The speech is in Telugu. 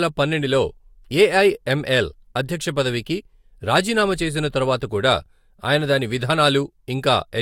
పన్నెండులో ఎఐఎంఎల్ అధ్యక్ష పదవికి రాజీనామా చేసిన తరువాత కూడా, ఆయన దాని విధానాలు, ఇంకా